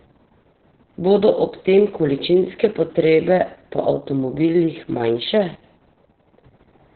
Bodo ob tem količinske potrebe po avtomobilih manjše?